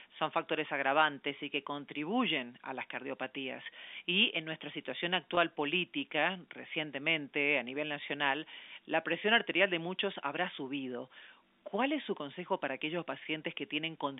son factores agravantes y que contribuyen a las cardiopatías. Y en nuestra situación actual política, recientemente a nivel nacional, la presión arterial de muchos habrá subido. ¿Cuál es su consejo para aquellos pacientes que tienen